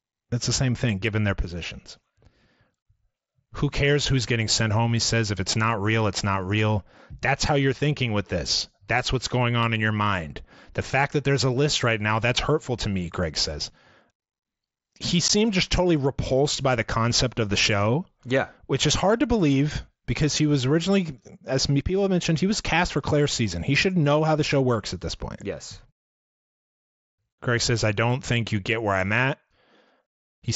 it's the same thing given their positions. Who cares who's getting sent home? He says if it's not real, it's not real. That's how you're thinking with this. That's what's going on in your mind. The fact that there's a list right now, that's hurtful to me, Greg says. He seemed just totally repulsed by the concept of the show. Yeah. Which is hard to believe because he was originally, as people mentioned, he was cast for Clare's season. He should know how the show works at this point. Yes. Greg says, I don't think you get where I'm at. He